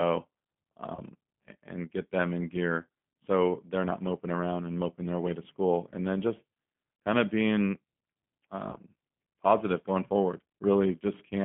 go um, and get them in gear so they're not moping around and moping their way to school and then just kind of being um, positive going forward really just can't